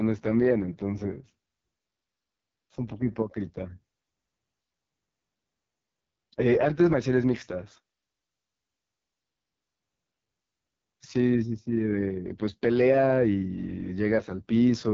también, entonces es un poco hipócrita. Eh, artes marciales mixtas. Sí, sí, sí, de pues pelea y llegas al piso